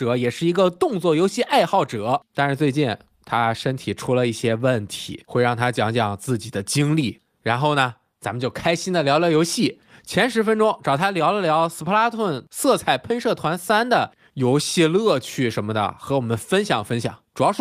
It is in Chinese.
者，也是一个动作游戏爱好者。但是最近，他身体出了一些问题，会让他讲讲自己的经历。然后呢，咱们就开心的聊聊游戏。前十分钟找他聊了聊《Splatoon》色彩喷射团三的。游戏乐趣什么的，和我们分享分享。主要是